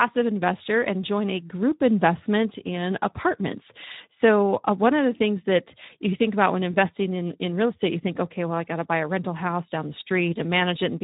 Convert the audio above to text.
passive investor and join a group investment in apartments. So, uh, one of the things that you think about when investing in, in real estate, you think, okay, well, I got to buy a rental house down the street and manage it and